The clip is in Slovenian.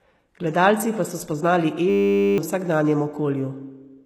Gledalci pa so spoznali njenem vsakdanjem okolju.